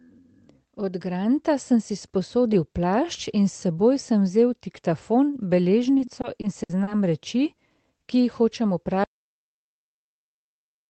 Od Granta sem si sposodil plašč in s seboj sem vzel diktafon, beležnico in seznam reči, ki jih hočem opraviti,